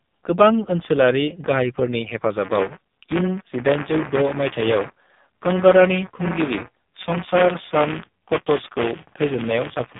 गोबां ओनसोलारि गाहायफोरनि हेफाजाबाव इं 1806 माइथायाव कांगड़ानि खुंगिरि संसार चंद कट'चखौ फेजेन्नायाव